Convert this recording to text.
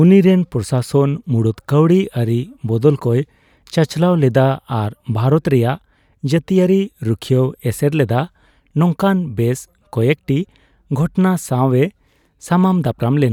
ᱩᱱᱤ ᱨᱮᱱ ᱯᱨᱚᱥᱟᱥᱚᱱ ᱢᱩᱬᱩᱫ ᱠᱟᱹᱣᱰᱤ ᱟᱹᱨᱤ ᱵᱚᱫᱚᱞᱠᱚᱭ ᱪᱟᱪᱞᱟᱣ ᱞᱮᱫᱟ ᱟᱨ ᱵᱷᱟᱨᱚᱛ ᱨᱮᱭᱟᱜ ᱡᱟᱹᱛᱤᱭᱟᱹᱨᱤ ᱨᱩᱠᱷᱤᱭᱟᱹᱭ ᱮᱥᱮᱨ ᱞᱮᱫᱟ ᱱᱚᱝᱠᱟᱱ ᱵᱮᱥ ᱠᱚᱭᱮᱠᱴᱤ ᱜᱷᱚᱴᱚᱱᱟ ᱥᱟᱣᱮ ᱥᱟᱢᱟᱝ ᱫᱟᱯᱨᱟᱢ